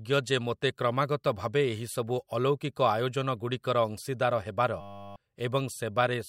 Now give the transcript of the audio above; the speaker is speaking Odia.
ଯେ ମୋତେ କ୍ରମାଗତ ଭାବେ ଏହିସବୁ ଅଲୌକିକ ଆୟୋଜନଗୁଡ଼ିକର ଅଂଶୀଦାର ହେବାର ଏବଂ ସେବାରେ